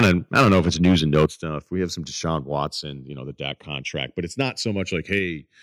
of I don't know if it's news and notes stuff. We have some Deshaun Watson, you know, the Dak contract, but it's not so much like, hey,